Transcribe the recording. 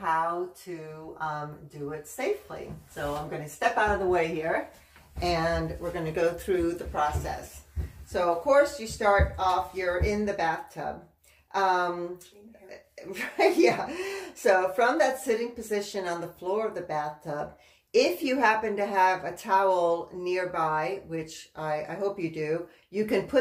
how to um, do it safely so i'm going to step out of the way here and we're going to go through the process so of course you start off you're in the bathtub um, yeah. So from that sitting position on the floor of the bathtub, if you happen to have a towel nearby, which I, I, hope you do, you can put